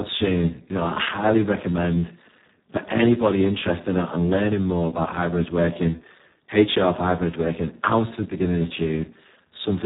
soon, you know, I highly recommend for anybody interested in it and learning more about hybrid working, HR for hybrid working, out at the beginning of June, something